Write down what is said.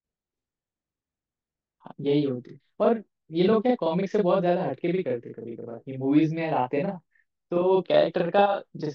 यही होती और ये लोग क्या कॉमिक से बहुत ज्यादा हटके भी करते कभी कभार ये मूवीज में लाते ना तो कैरेक्टर का